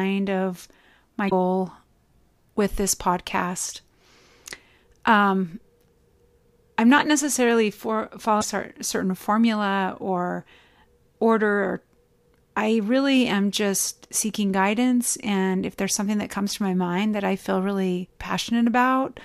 mind of my goal with this podcast. Um, I'm not necessarily for following certain formula or order or I really am just seeking guidance and if there's something that comes to my mind that I feel really passionate about